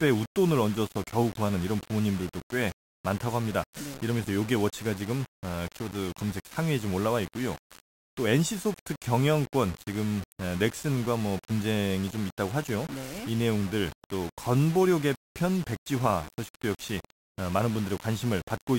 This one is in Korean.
배 웃돈을 얹어서 겨우 구하는 이런 부모님들도 꽤 많다고 합니다. 네. 이러면서 요게 워치가 지금 어, 키워드 검색 상위에 좀 올라와 있고요. 또 NC소프트 경영권 지금 넥슨과 뭐 분쟁이 좀 있다고 하죠. 네. 이 내용들 또 건보료 개편 백지화 소식도 역시 어, 많은 분들의 관심을 받고